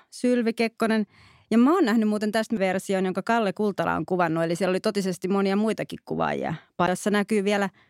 Sylvi Kekkonen – ja mä oon nähnyt muuten tästä version, jonka Kalle Kultala on kuvannut. Eli siellä oli totisesti monia muitakin kuvaajia paikalla, jossa näkyy vielä